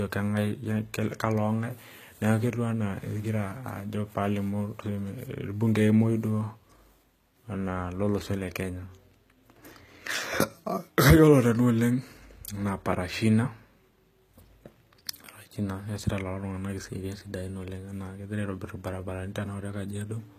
kalo ng'ae ketiu anaa palimu irbungei muj lolosho lekenya kayiolo nanu oleng' anaa Parashina keasita lolotung'anak esiai ashet irbaribarani ore